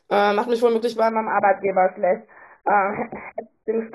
äh, macht mich womöglich bei meinem Arbeitgeber schlecht, äh, he- hetzt den Staat